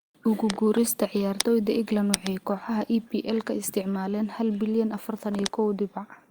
Ugu guurista ciyaartoyda England waxay kooxaha EPL ka isticmaaleen hal balyan afartan kow dibac.